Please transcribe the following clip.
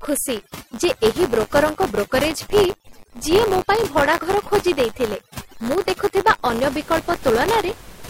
ଖୁସି ଯେ ଏହି ବ୍ରୋକର୍‌ଙ୍କ ବ୍ରୋକରେଜ୍ ଫି, ଯିଏ ମୋ ପାଇଁ ଭଡ଼ା ଘର ଖୋଜି ଦେଇଥିଲେ, ମୁଁ ଦେଖିଥିବା ଅନ୍ୟ ବିକଳ୍ପ ତୁଳନାରେ